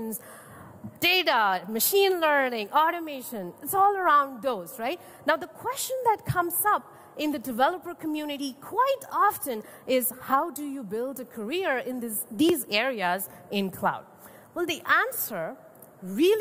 data, machine learning, automation, it's all around those, right? Now, the question that comes up in the developer community quite often is how do you build a career in this, these areas in cloud? Well, the answer really